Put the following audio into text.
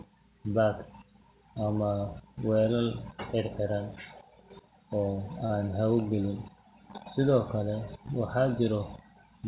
bacda, sithokale waxaa jiro